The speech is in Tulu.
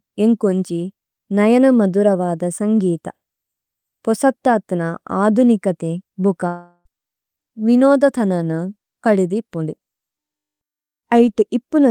എംകൊംജി നയന മദുരവാദ സംഗീത പൊസത്താത്ന ആദുനികതെ ബുക്ക വിനോദതനനു പഡിദി പൊഡു। ആയിട്ടു